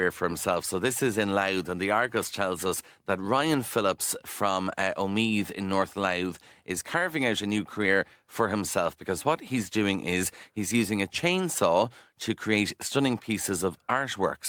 for himself. So this is in Louth, and the Argus tells us that Ryan Phillips from uh, Omeath in North Louth is carving out a new career for himself because what he's doing is he's using a chainsaw to create stunning pieces of artwork.